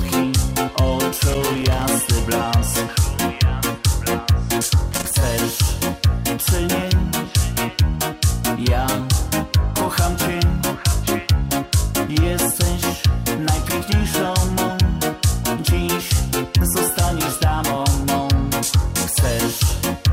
Jesteś najpiękniejszą mą Dziś zostaniesz damą mą Chcesz